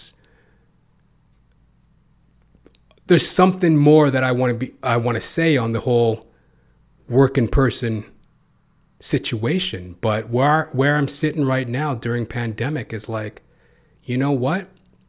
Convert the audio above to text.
There's something more that I want to be I want to say on the whole work in person situation, but where where I'm sitting right now during pandemic is like, you know what?